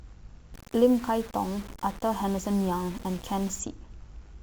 Lim Kay Tong Arthur Henderson Young and Ken Seet